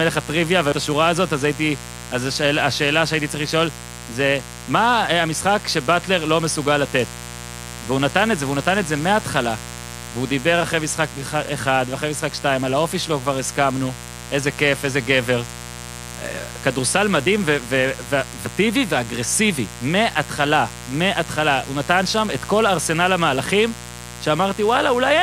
במלך הטריוויה והיו את השורה הזאת, אז הייתי, אז השאל, השאלה שהייתי צריך לשאול זה, מה אה, המשחק שבטלר לא מסוגל לתת? והוא נתן את זה, והוא נתן את זה מההתחלה. והוא דיבר אחרי משחק אחד ואחרי משחק שתיים, על האופי שלו כבר הסכמנו, איזה כיף, איזה גבר. אה, כדורסל מדהים ו- ו- ו- ואסרטיבי ואגרסיבי, מההתחלה, מההתחלה. הוא נתן שם את כל ארסנל המהלכים, שאמרתי, וואלה, אולי